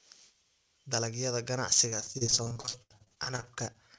Dalagyada ganacsiga sida sonkorta canabka